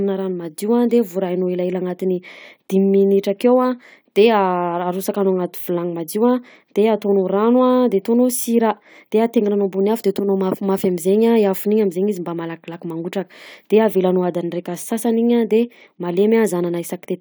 amina rano madio a de vorahinao elaela agnatiny dimy minitra akeo de ar- arosakanao agnaty vilany madio a de ataonao rano de ataonao sira de atenginanao ambony afo de ataonao mafimafy amizegny afony iny de amizay izy mba malakilaky mangotraky de avelanao andiny raika sasany iny a de malemy zahananao isaky